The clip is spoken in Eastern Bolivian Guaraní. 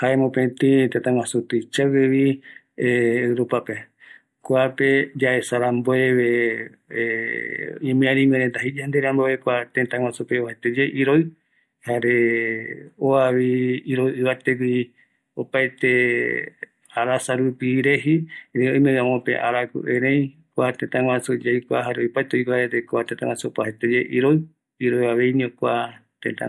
jae mopeti tetaguasi tuisaguevi europape, kuape yaesa rambueve imiariguireta jei yanderambove kua teta guasu pe uajaeteye iroi, jare uavi iroi ivategui opaete arasarupi reji, oime amope araku erei kua tetaguasu yaikua jare opaete oikua kua tetaguasu oikua uajaete yae iroi, iroi aveño kua teta